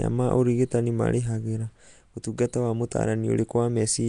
ma ũrigitani marĩhagĩra ũtungata wa mũtaarani ũrĩkũ wa meciria.